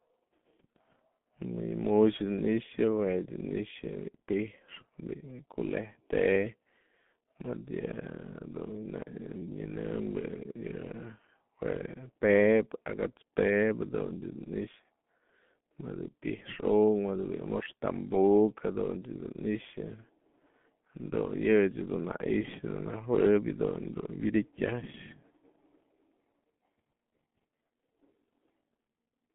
Më yë mu'uxë i'ixän jue yë ni'ixë yë pi'ixë, bi'i kule'ejte, mëdë yë dun nak nyanëbyë yë jue pe'ep, aka'at's pe'ep, dun jadun i'ixë, mëdë pi'ixë unkë, mëdë mo'oxtambu'uk jadun dun ni'ixë du yë dun na i'ixä nanëjuëbë jadun dun wi'idityë a'ax.